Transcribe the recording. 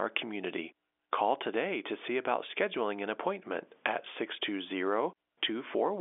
our community. Call today to see about scheduling an appointment at 620 241